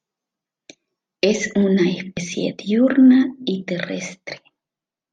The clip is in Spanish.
Es una especie diurna y terrestre.